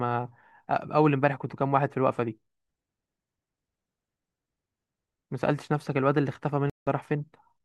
ما أ- أول امبارح كنتوا كام واحد في الوقفة دي ما سألتش نفسك الواد اللي اختفى منكوا ده راح فين